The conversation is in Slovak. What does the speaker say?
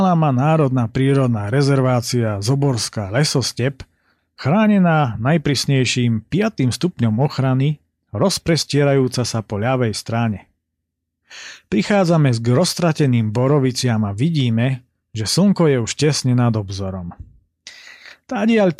ma Národná prírodná rezervácia Zoborská lesostep – chránená najprísnejším 5. stupňom ochrany, rozprestierajúca sa po ľavej strane. Prichádzame k roztrateným boroviciam a vidíme, že slnko je už tesne nad obzorom. Tadiaľ